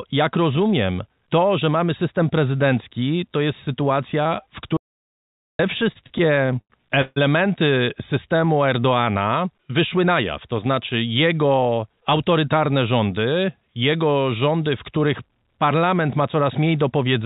jak rozumiem, to, że mamy system prezydencki, to jest sytuacja, w której te wszystkie elementy systemu Erdoana wyszły na jaw, to znaczy jego autorytarne rządy, jego rządy, w których parlament ma coraz mniej do